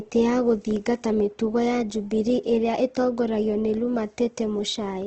ya gũthingata mũtugo ya Jubilee ĩrĩa ĩtongoragio nĩ Lumatete Mũchai.